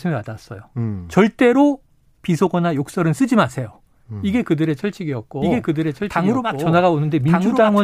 와닿았어요. 음. 절대로 비속어나 욕설은 쓰지 마세요. 음. 이게 그들의 철칙이었고 당으로 막 전화가 오는데 민주당원들도